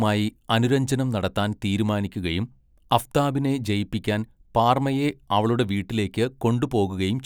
അനുരഞ്ജനം നടത്താൻ തീരുമാനിക്കുകയും അഫ്താബിനെ ജയിപ്പിക്കാൻ പാർമയെ അവളുടെ വീട്ടിലേക്ക് കൊണ്ടുപോകുകയും